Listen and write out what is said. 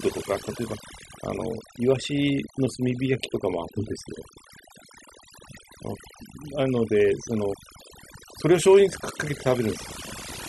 ドとか、例えば、あの、イワシの炭火焼きとかもあるんですよ。あのふなので、その、それを醤油にかけて食べるんですよ。